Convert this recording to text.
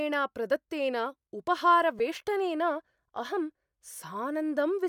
प्रदत्तेन उपहारवेष्टनेन अहं सानन्दं